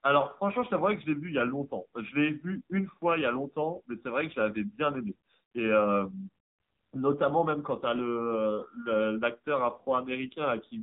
Alors franchement, je t'avouerai que je l'ai vu il y a longtemps. Je l'ai vu une fois il y a longtemps, mais c'est vrai que je l'avais bien aimé. Et euh, Notamment même quand t'as le, euh, le- l'acteur afro-américain là, qui,